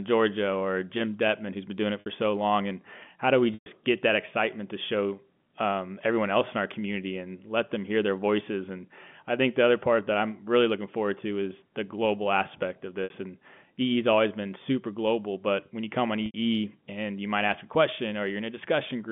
Georgia or Jim Detman, who's been doing it for so long. And how do we just get that excitement to show um, everyone else in our community and let them hear their voices? And I think the other part that I'm really looking forward to is the global aspect of this. And EE's always been super global, but when you come on EE and you might ask a question or you're in a discussion